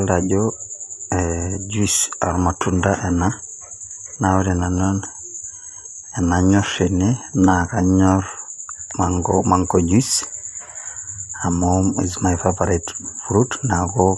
ajo juice ormatunda ena, na ore nanu enanyor tene, naa kanyor mango juice, amu is my favourite fruit, neeku